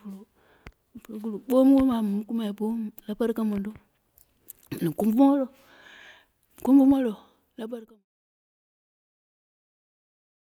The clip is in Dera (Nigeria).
puro, puroguruwu ɓomu wom am makumai bomu la barka mondo mɨn kumbu mowo kumbumoro la barka mondo. mɨ ngoduro, mɨ ngodɨro, mɨ ngodɨro